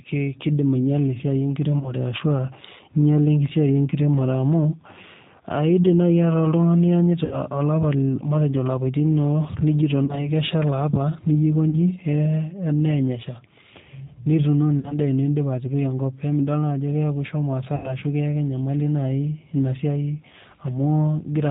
esai enkiremore amu kidim ataa ianyita olapa nijito nai keshaa elaapa nituno endaa ino amidol aj ishomo asara nikiyaka enyamali nai inasiai amu ingira